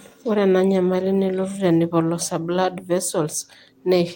ore enanyamali nelotu tenipolosa blood vessels neishir